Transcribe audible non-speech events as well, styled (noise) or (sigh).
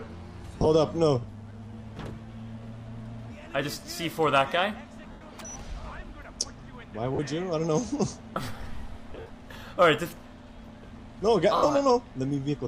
him. Hold up, no. I just see for that guy. Why would you? I don't know. (laughs) (laughs) Alright, just no, got, oh. no, no, ah. no. Let me vehicle